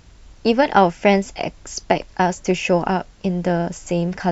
even our friends expect us to show up in the same